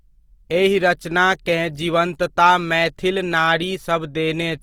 एहि रचनाकेँ जिवन्तता मैथिल नारी सब देने